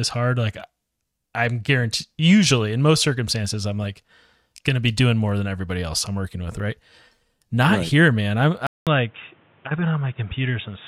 this hard, like I'm guaranteed usually in most circumstances I'm like going to be doing more than everybody else I'm working with, right? Not right. here, man. I'm I'm like I've been on my computer since